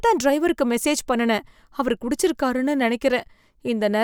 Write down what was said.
தான் டிரைவருக்கு மெசேஜ் பண்ணுனேன், அவரு குடிச்சிருக்காருன்னு நெனைக்கிறேன், இந்த